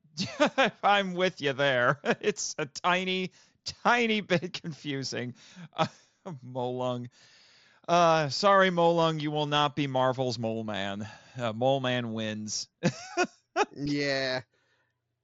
I'm with you there. It's a tiny, tiny bit confusing. Uh, Molung. Uh, sorry, Molung, you will not be Marvel's Mole Man. Uh, Mole Man wins. yeah.